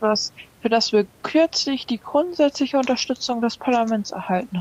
etwas, für das wir kürzlich die grundsätzliche Unterstützung des Parlaments erhalten